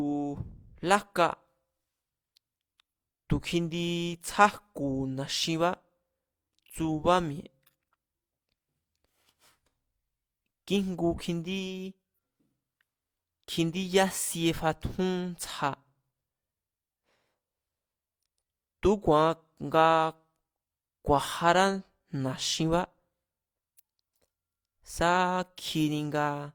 tu̱ lájka tu̱ kjindi tsájku̱ na̱xinbá tsubá mi̱e̱, kíjngu kjindí yásie fatjún ntsja, tu̱úku̱a̱ nga ku̱a̱jará na̱xinbá sá kjini nga